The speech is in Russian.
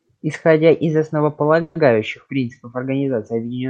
Исходя из основополагающих принципов Организации Объединенных